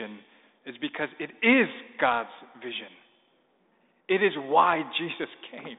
is because it is God's vision. It is why Jesus came,